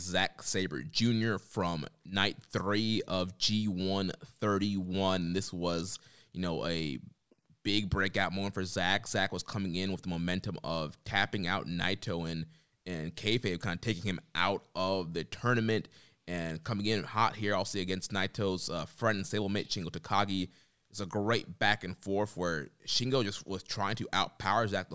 Zack Sabre Jr. from night three of G131. This was, you know, a big breakout moment for Zack. Zack was coming in with the momentum of tapping out Naito and and kayfabe, kind of taking him out of the tournament and coming in hot here, also against Naito's uh, friend and stablemate Shingo Takagi. It's a great back and forth where Shingo just was trying to outpower Zack the